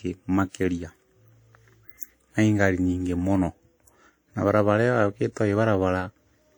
makĩria, na ĩ ngari nyingĩ mũno na barabara ĩyo yakĩtwo i barabara